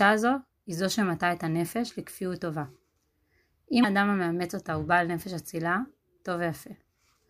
הזו היא זו שמטה את הנפש לכפיות טובה. אם האדם המאמץ אותה הוא בעל נפש אצילה, טוב ויפה.